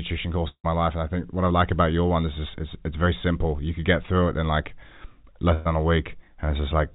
nutrition courses my life, and I think what I like about your one is is it's very simple. You could get through it in like less than a week. And it's just like